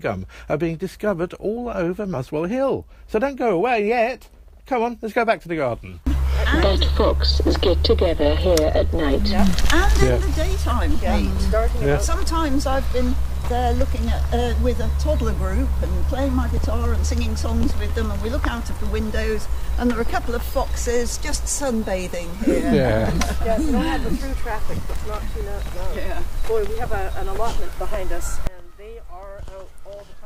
gum are being discovered all over Muswell Hill. So don't go away yet. Come on, let's go back to the garden. Best foxes get together here at night. Yeah. And in yeah. the daytime gate. yeah. Sometimes I've been there looking at, uh, with a toddler group and playing my guitar and singing songs with them. And we look out of the windows, and there are a couple of foxes just sunbathing here. Yeah. yeah, do not the through traffic. It's not too loud. Yeah. Boy, we have a, an allotment behind us, and they are out all the